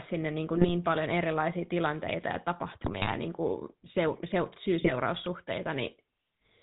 sinne niin, kuin niin paljon erilaisia tilanteita ja tapahtumia ja niin kuin seu, seu, syy-seuraussuhteita, niin